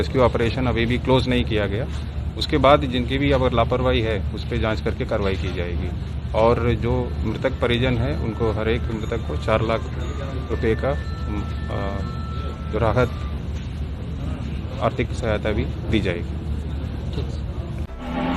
rescue operation अभी भी close नहीं किया गया उसके बाद जिनकी भी अगर लापरवाही है उस पर जाँच करके कार्रवाई की जाएगी और जो मृतक परिजन है उनको हर एक मृतक को चार लाख रुपए का जो राहत आर्थिक सहायता भी दी जाएगी